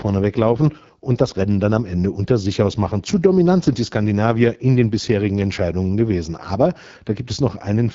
vorne weglaufen und das Rennen dann am Ende unter sich ausmachen. Zu dominant sind die Skandinavier in den bisherigen Entscheidungen gewesen. Aber da gibt es noch einen